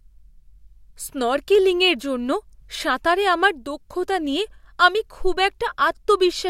স্নর্কেলিংয়ের জন্য সাঁতারে আমার দক্ষতা নিয়ে আমি খুব একটা আত্মবিশ্বাসী